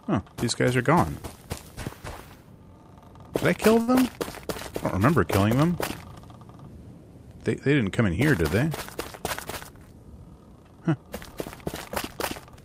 Huh, these guys are gone. Did I kill them? I don't remember killing them. They, they didn't come in here, did they?